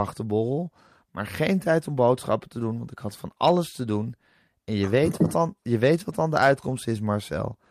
borrel, maar geen tijd om boodschappen te doen, want ik had van alles te doen. En je weet wat dan, je weet wat dan de uitkomst is, Marcel.